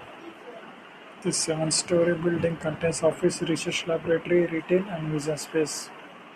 This seven-story building contains office, research laboratory, retail and museum space.